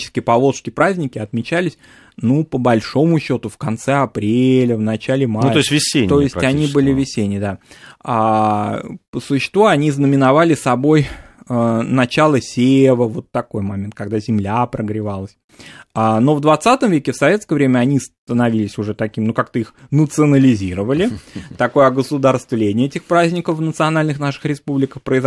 поволжские праздники отмечались ну, по большому счету, в конце апреля, в начале ну, мая. Ну, то есть весенние. То есть они были весенние, да. А по существу они знаменовали собой э, начало сева, вот такой момент, когда земля прогревалась. А, но в 20 веке, в советское время, они становились уже таким, ну как-то их национализировали. Такое огосударствление этих праздников в национальных наших республиках